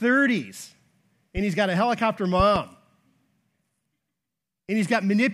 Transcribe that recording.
30s and he's got a helicopter mom and he's got